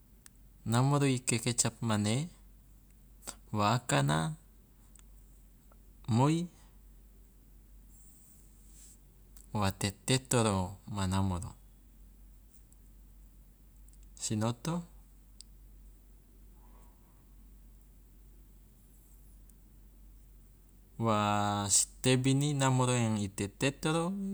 Namoro yang i kekecap mane wa akana moi wa tetetoro ma namoro, sinoto wa si tebini namoro yang i tetetoro